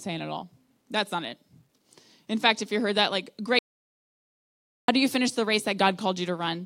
saying at all. That's not it. In fact, if you heard that, like, great, How do you finish the race that God called you to run?